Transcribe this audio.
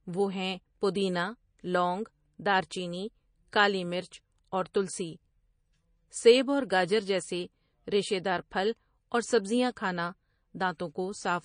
وہ ہیں پودینہ، لونگ، دار چینی، کالی مرچ اور تلسی سیب اور گاجر جیسے ریشے دار پھل اور سبزیاں کھانا دانتوں کو صاف